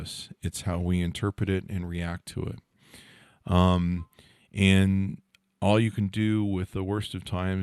us, it's how we interpret it and react to it. Um, and all you can do with the worst of times